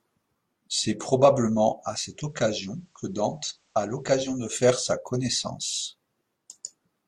C'est probablement à cette occasion que Dante a l'occasion de faire sa connaissance.